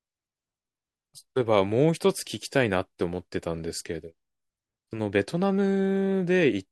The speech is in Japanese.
例えばもう一つ聞きたいなって思ってたんですけれど、そのベトナムで行っ